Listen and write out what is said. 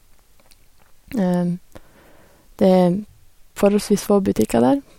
Det er forholdsvis få butikker der.